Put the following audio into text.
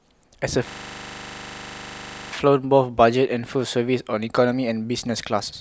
as A flown both budget and full service on economy and business classes